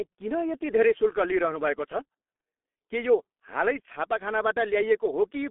किन यति धेरै शुल्क लिइरहनुभएको छ? के यो हालै छापाखानाबाट ल्याइएको हो कि